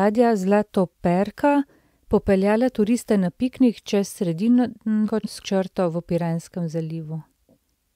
ladja Zlatoperka popeljala turiste na piknik čez sredinsko črto v Piranskem zalivu.